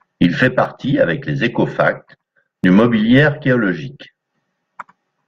Il fait partie avec les écofacts du mobilier archéologique.